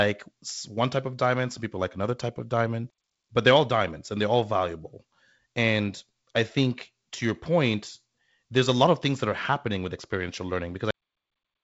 like one type of diamond, some people like another type of diamond, but they're all diamonds and they're all valuable. And I think to your point, there's a lot of things that are happening with experiential learning because the